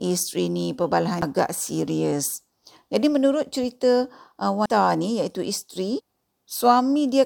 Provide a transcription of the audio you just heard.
isteri ini perbalahan agak serius. Jadi menurut cerita ah, wanita ni iaitu isteri, suami dia